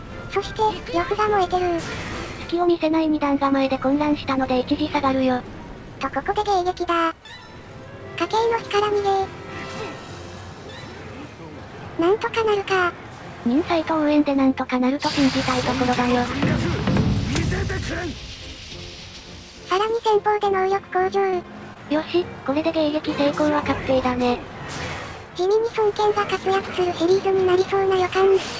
そして、欲が燃えてる隙を見せない二段構えで混乱したので一時下がるよ。とここで迎撃だ家計の火から逃げなんとかなるか。任斎と応援でなんとかなると信じたいところだよ。さらに先方で能力向上。よし、これで迎撃成功は確定だね。地味に孫権が活躍するシリーズになりそうな予感。